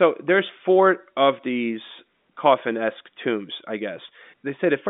So there's four of these coffin-esque tombs, I guess. They say the first